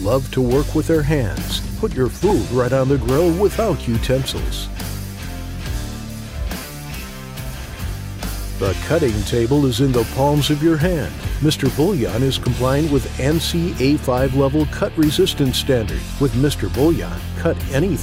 love to work with their hands. Put your food right on the grill without utensils. The cutting table is in the palms of your hand. Mr. Bullion is compliant with ANSI A5 level cut resistance standard. With Mr. Bullion, cut anything,